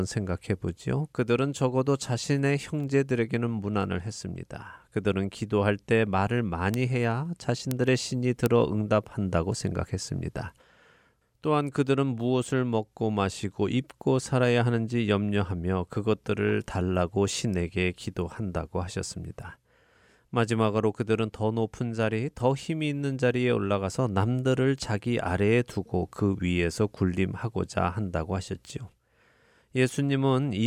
생각해 보지요. 그들은 적어도 자신의 형제들에게는 무난을 했습니다. 그들은 기도할 때 말을 많이 해야 자신들의 신이 들어 응답한다고 생각했습니다. 또한 그들은 무엇을 먹고 마시고 입고 살아야 하는지 염려하며 그것들을 달라고 신에게 기도한다고 하셨습니다. 마지막으로 그들은 더 높은 자리, 더 힘이 있는 자리에 올라가서 남들을 자기 아래에 두고 그 위에서 군림하고자 한다고 하셨지요. 예수님은